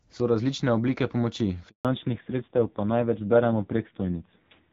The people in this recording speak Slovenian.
So različne oblike pomoči, finančnih sredstev pa največ zberemo prek stojnic.